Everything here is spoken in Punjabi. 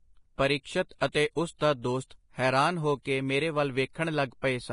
ਪਰੀਕਸ਼ਤ ਅਤੇ ਉਸ ਦਾ ਦੋਸਤ ਹੈਰਾਨ ਹੋ ਕੇ ਮੇਰੇ ਵਲ ਵੇਖਣ ਲਗ ਪਏ